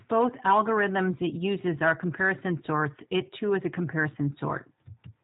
both algorithms it uses are comparison sorts, it too is a comparison sort.